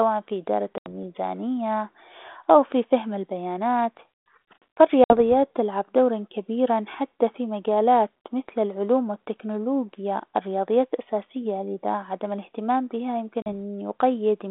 سواءً في إداراة الميزانية أو في فهم البيانات، فالرياضيات تلعب دوراً كبيراً حتى في مجالات مثل العلوم والتكنولوجيا الرياضيات أساسية لذا عدم الاهتمام بها يمكن أن يقيد